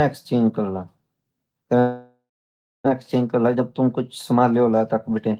एक्सचेंज करला तन करला जब तुम कोई सामान लेयोला तो